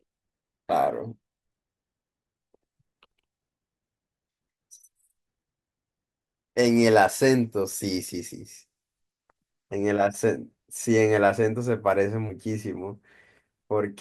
Claro. En el acento, sí, sí, sí. sí. En el acento, sí, en el acento se parecen muchísimo,